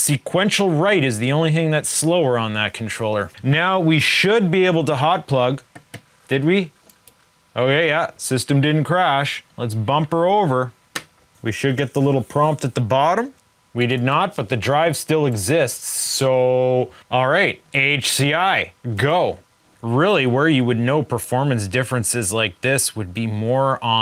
Sequential write is the only thing that's slower on that controller. Now we should be able to hot plug. Did we? Okay, yeah, system didn't crash. Let's bump her over. We should get the little prompt at the bottom. We did not, but the drive still exists. So, all right, AHCI, go. Really, where you would know performance differences like this would be more